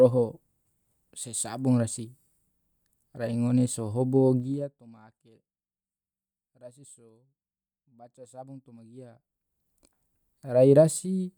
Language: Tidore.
koroho se sabong rasi, rai ngone so hobo gia toma ake rasi so baca sabong toma gia, rai rasi